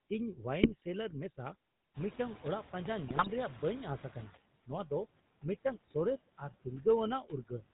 ᱤᱧ ᱳᱣᱟᱭᱤᱱ ᱥᱮᱞᱟᱨ ᱢᱮᱥᱟ ᱢᱤᱫᱴᱟᱝ ᱚᱲᱟᱜ ᱯᱟᱸᱡᱟ ᱧᱟᱢ ᱨᱮᱭᱟᱜ ᱵᱟᱹᱧ ᱟᱸᱥ ᱟᱠᱟᱱᱟ ᱼ ᱱᱚᱶᱟ ᱫᱚ ᱢᱤᱫᱴᱟᱝ ᱥᱚᱨᱮᱥ ᱟᱨ ᱥᱤᱞᱜᱟᱹᱣᱟᱱᱟᱜ ᱩᱨᱜᱟᱹᱱ ᱾